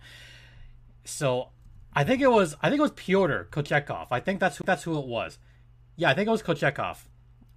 So I think it was I think it was Pyotr Kochetkov. I think that's who it was. Yeah, I think it was Kochetkov